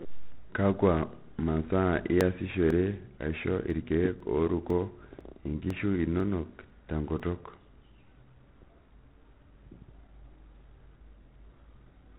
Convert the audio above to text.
Kakua masaa iasishore aisho irkeek ooruko inkishu inonok te nkutuk?